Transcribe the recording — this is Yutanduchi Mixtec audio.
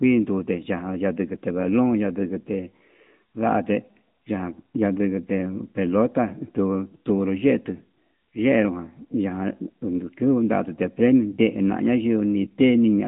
kui ndute ya ndekete balón yandete yate yandekete pelota toro toro yetu, yerma ndekun ndun ndavo ndeke endega ñayuni nditena